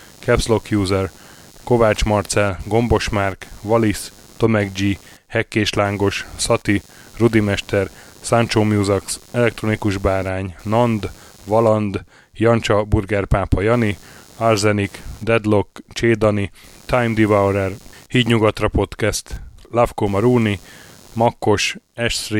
Capslock User, Kovács Marcel, Gombos Márk, Valisz, Tomek G, Hekkés Lángos, Szati, Rudimester, Sancho Musax, Elektronikus Bárány, Nand, Valand, Jancsa, Burgerpápa Jani, Arzenik, Deadlock, Csédani, Time Devourer, Hídnyugatra Podcast, Lavko Maruni, Makkos, Esring,